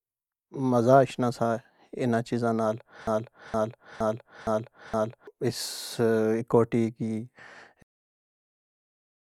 مزہ اچھنا سا اننا چیزیں نال سارے